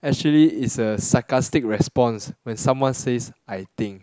actually is a sarcastic response when someone says I think